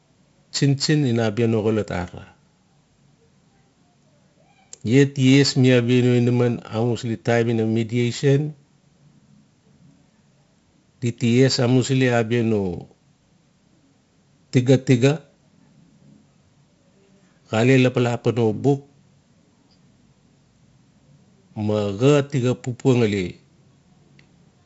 tsintsin ina abia no xolot arara. ia ties mi abia no inaman amusili taim ina mediation. Di ti es amusili abia no tigatiga xale lapala pan no buk. ma xa ti xap papua ngali.